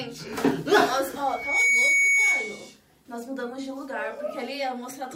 nós, ó, cala a boca, Caio. Nós mudamos de lugar, porque ali ia mostrar